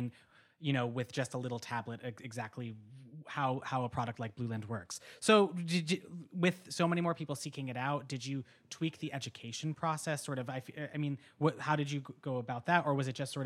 you know with just a little tablet exactly how how a product like blueland works so you, with so many more people seeking it out did you tweak the education process sort of i, I mean what, how did you go about that or was it just sort